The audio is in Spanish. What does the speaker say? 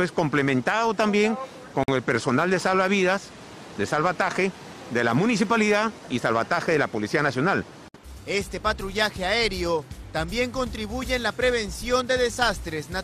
es complementado también con el personal de salvavidas, de salvataje, de la municipalidad y salvataje de la Policía Nacional. Este patrullaje aéreo también contribuye en la prevención de desastres